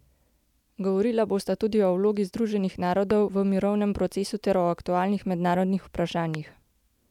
Govorila bosta tudi o vlogi Združenih narodov v mirovnem procesu ter o aktualnih mednarodnih vprašanjih.